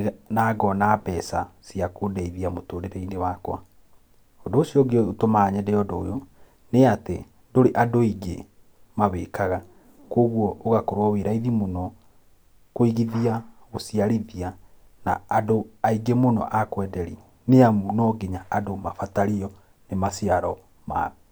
nĩgetha, na ngona mbeca cia kũndeithia mũtũrĩre-inĩ wakwa. Ũndũ ũcio ũngĩ ũtũmaga nyende ũndũ ũyũ nĩ atĩ, ndũrĩ andũ aingĩ mawĩkaga koguo ũgakorwo wĩ raithi mũno kũigithia, gũciarithia na andũ andũ aingĩ mũno a kwenderia nĩ amũ no nginya andũ mabatario nĩ maciaro ma